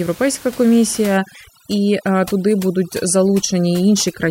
Європейська комісія і е, туди будуть залучені інші